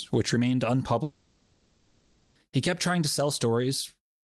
which remained unpublished He kept trying to sell stories,